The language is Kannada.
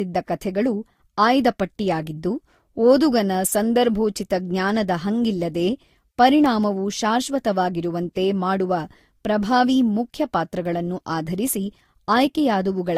ಕಥೆಗಳು ಆಯ್ದ ಪಟ್ಟಿಯಾಗಿದ್ದು, ಓದುಗನ ಸಂದರ್ಭೋಚಿತ ಜ್ಞಾನದ ಹಂಗಿಲ್ಲದೇ, ಪರಿಣಾಮವು ಶಾಶ್ವತವಾಗಿರುವಂತೆ ಮಾಡುವ ಪ್ರಭಾವೀ ಮುಖ್ಯ ಪಾತ್ರಗಳನ್ನು ಆಧರಿಸಿ ಆಯ್ಕೆಯಾದವುಗಳಾಗಿವೆ.